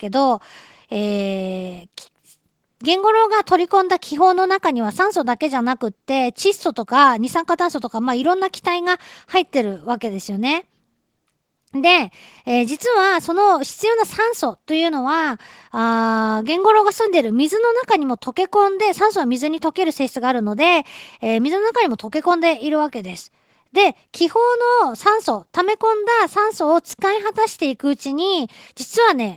けど、えー、言語ウが取り込んだ気泡の中には酸素だけじゃなくって窒素とか二酸化炭素とか、まあ、いろんな気体が入ってるわけですよね。で、えー、実はその必要な酸素というのは、あゲンゴロウが住んでいる水の中にも溶け込んで、酸素は水に溶ける性質があるので、えー、水の中にも溶け込んでいるわけです。で、気泡の酸素、溜め込んだ酸素を使い果たしていくうちに、実はね、